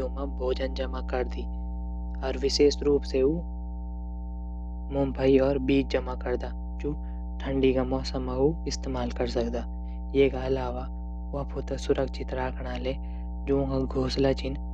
मा भोजन जमा करदी। अर विशेष रूप से ऊ मूंगफली और बीज जमा करदा जू ऊ ठंडियों मौसम का इस्तेमाल कैरी सकदा। एक अलावा ऊ अफौते सुरक्षित रखणो तै। जू ऊंक घोसला छन